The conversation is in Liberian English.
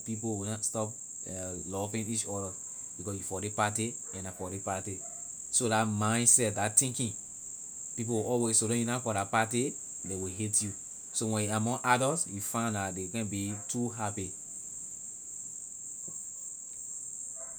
people will na stop loving each other because you for ley party and I for ley party so la mindset la thinking people will always so long you na for la party ley will hate you so when you among adults you find la ley can be too happy.